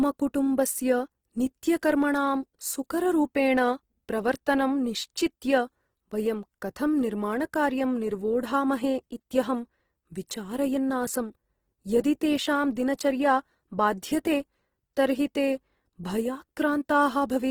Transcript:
कुटुम्बस्य नित्यकर्मणां सुकररूपेण प्रवर्तनं निश्चित्य वयं कथं निर्माणकार्यं निर्वोढामहे इत्यहं विचारयन् आसम्। यदि तेषां दिनचर्या बाध्यते तर्हि ते भयाक्रान्ताः